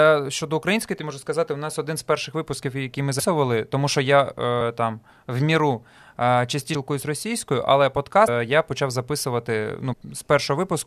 Я щодо української тобі можу сказати, у нас один з перших випусків, які ми записували, тому що я е, там в міру е, частіше спілкуюсь російською, але подкаст е, я почав записувати. Ну, з першого випуску